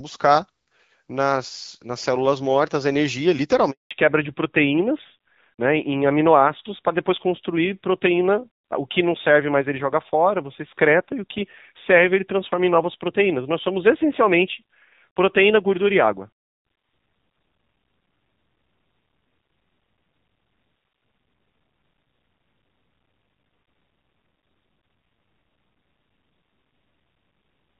buscar. nas, nas células mortas, a energia, literalmente, quebra de proteínas, né, em aminoácidos, para depois construir proteína. O que não serve mais ele joga fora, você excreta, e o que serve ele transforma em novas proteínas. Nós somos essencialmente proteína, gordura e água.